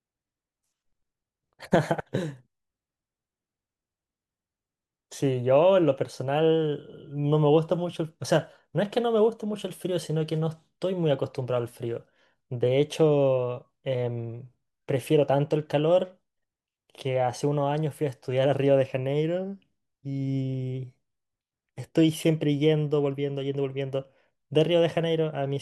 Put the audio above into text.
Sí, yo en lo personal no me gusta mucho, el- o sea, no es que no me guste mucho el frío, sino que no estoy muy acostumbrado al frío. De hecho, em, prefiero tanto el calor que hace unos años fui a estudiar a Río de Janeiro y estoy siempre yendo, volviendo, yendo, volviendo de Río de Janeiro a mi